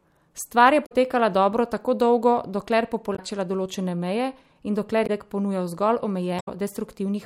Stvar je potekala dobro tako dolgo, dokler populacija prekoračila določene meje in dokler napredek ponujal zgolj omejeno destruktivnih